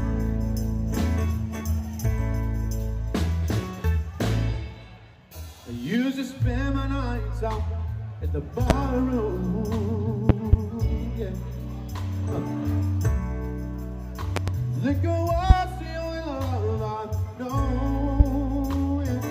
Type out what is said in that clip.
the barroom. Yeah. Huh. Liquor was the only love I know. Yeah.